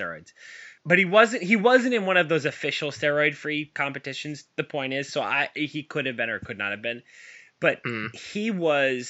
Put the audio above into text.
steroids. But he wasn't he wasn't in one of those official steroid free competitions. The point is, so I he could have been or could not have been. But mm. he was